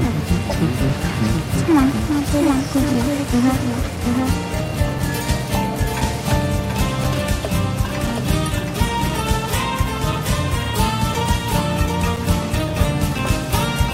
mı? tamam. Ben böyle kızıyorum. Hı hı.